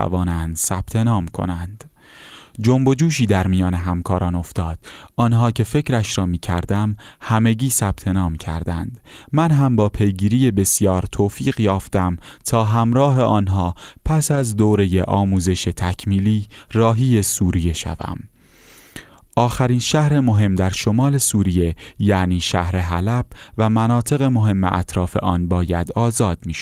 توانند ثبت نام کنند. جنب و جوشی در میان همکاران افتاد آنها که فکرش را می کردم همگی ثبت نام کردند من هم با پیگیری بسیار توفیق یافتم تا همراه آنها پس از دوره آموزش تکمیلی راهی سوریه شوم آخرین شهر مهم در شمال سوریه یعنی شهر حلب و مناطق مهم اطراف آن باید آزاد